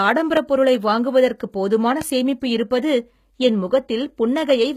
ஆடம்பரப் பொருளை வாங்குவதற்கு போதுமான சேமிப்பு இருப்பது என் முகத்தில் புன்னகையை